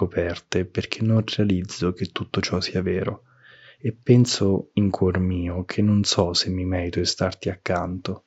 coperte perché non realizzo che tutto ciò sia vero e penso in cuor mio che non so se mi merito di starti accanto,